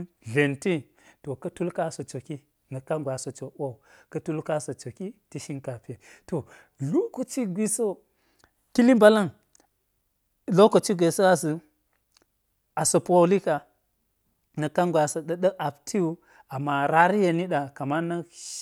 dlenti, to ka̱ tul kan asa̱ coki na̱k kangwe asa̱ cok wo wu, ka̱ tulka̱n asa coki ti shinkafe, to lokoci gwisi wo kili mbala̱n lokoci gwisi asa̱ poli ka nak kangwe asa̱ ɗa̱ ɗa̱k apti wu, amma rariye ni ɗa